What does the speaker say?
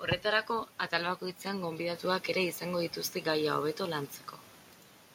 Horretarako, atal bakoitzean gonbidatuak ere izango dituzte gaia hobeto lantzeko.